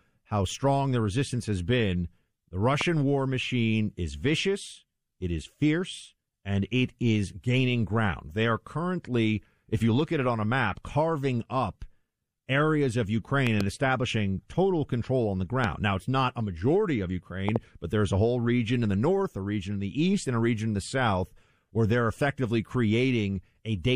how strong the resistance has been. The Russian war machine is vicious. It is fierce and it is gaining ground. They are currently if you look at it on a map, carving up areas of Ukraine and establishing total control on the ground. Now, it's not a majority of Ukraine, but there's a whole region in the north, a region in the east, and a region in the south where they're effectively creating a de